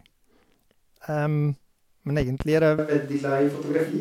Men egentlig er jeg veldig glad i fotografi.